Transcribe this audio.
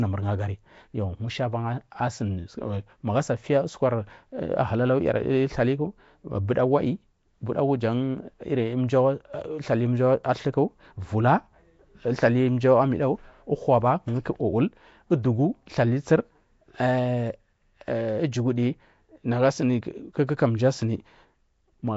namurgu agari asunji magu asatiya usukwar ahalalau uthaliku budagu badagu jan iri umjau uluthali umjau jan athuku vula umjau amidagu uhuba kuku whilwhil ubdugu chir ah ujagudi nagu asuni kuku kam mji suni magu